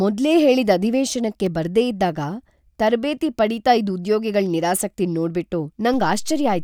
ಮೊದ್ಲೇ ಹೇಳಿದ್ ಅಧಿವೇಶನಕ್ಕೆ ಬರ್ದೇ ಇದ್ದಾಗ ತರ್ಬೇತಿ ಪಡೀತಾ ಇದ್ ಉದ್ಯೋಗಿಗಳ್ ನಿರಾಸಕ್ತಿನ್ ನೋಡ್ಬಿಟ್ಟು ನಂಗ್ ಆಶ್ಚರ್ಯ ಆಯ್ತು.